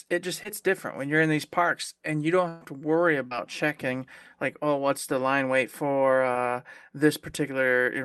it just hits different when you're in these parks and you don't have to worry about checking like oh what's the line wait for uh, this particular